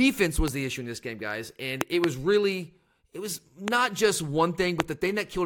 defense was the issue in this game, guys. And it was really, it was not just one thing, but the thing that killed